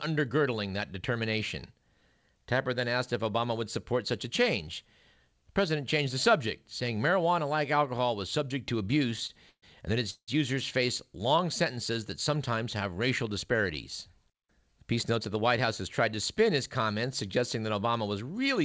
undergirdling that determination. Tapper then asked if Obama would support such a change. The president changed the subject, saying marijuana, like alcohol, was subject to abuse and that its users face long sentences that sometimes have racial disparities. The piece notes that the White House has tried to spin his comments, suggesting that Obama was really